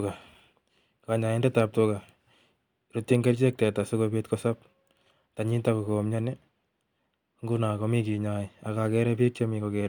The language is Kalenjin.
tuga kanyoindet ab tuga Ruchin kerchek tuga si kobit kosob tanyitak ko komianii Nguni komii che inyoi aka kere biik che kere